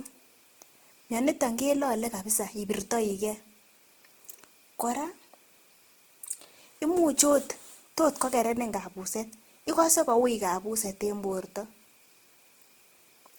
mioniton ilole kabisa ibirtoigee kora imuche ot tot kokerenin kabuset ikose kouui kabuset en borto.